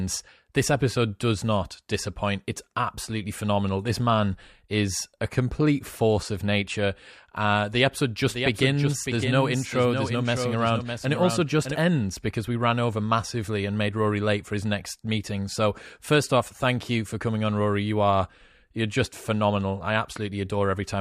This episode does not disappoint. It's absolutely phenomenal. This man is a complete force of nature. Uh, the episode just begins. There's no intro, there's no messing around. And it also just ends because we ran over massively and made Rory late for his next meeting. So, first off, thank you for coming on, Rory. You are you're just phenomenal. I absolutely adore every time